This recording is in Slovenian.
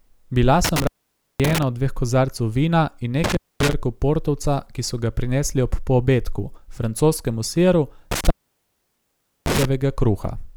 Bila od dveh kozarcev vina in požirkov portovca, ki so ga prinesli ob poobedku, francoskem siru datljevega kruha.